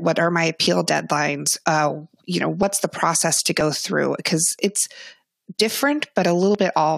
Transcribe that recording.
what are my appeal deadlines? Uh, you know, what's the process to go through? Because it's different, but a little bit all